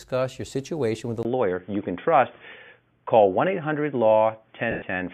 discuss your situation with a lawyer you can trust, call 1 800 Law 1010